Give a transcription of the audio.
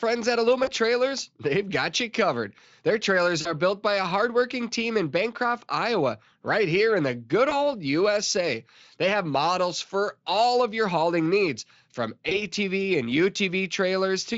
friends at Aluma Trailers, they've got you covered. Their trailers built by a hardworking team in Bancroft, Iowa, right here in the good old USA. They have models for all of your hauling needs, from ATV and UTV trailers to